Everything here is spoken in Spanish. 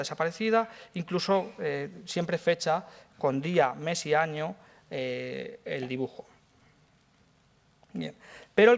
desaparecida, incluso siempre fecha con día, mes y año el dibujo. Pero el